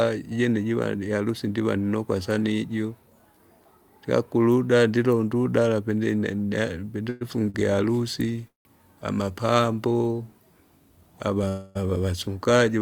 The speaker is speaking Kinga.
jijene jiva niharusi ndiva ndinokwa sana ijo, chakuluda ndilonde udala pendine ne pendifunge iharusi, amapambo, avavavasungaji